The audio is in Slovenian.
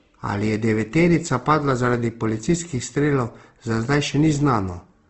Ali je deveterica padla zaradi policijskih strelov, za zdaj še ni znano.